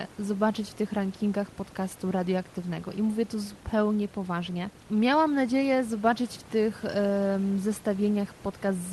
zobaczyć w tych rankingach podcastu radioaktywnego. I mówię to zupełnie poważnie. Miałam nadzieję zobaczyć w tych um, zestawieniach podcast